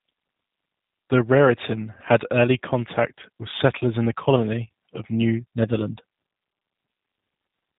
The Raritan had early contact with settlers in the colony of New Netherland.